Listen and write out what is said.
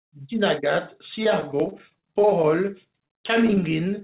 Dinagat, Siargao, Bohol, Camiguin,